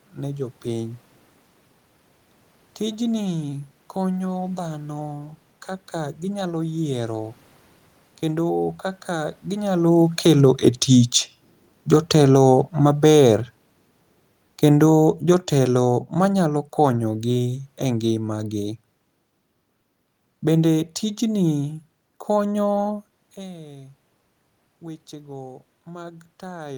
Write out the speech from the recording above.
ne jopiny. Tijni konyo dhano kaka ginyalo yiero kendo kaka ginyalo kelo e tich jotelo maber kendo jotelo manyalo konyogi e ngimagi. Bende tijni konyo e wechego mag tayo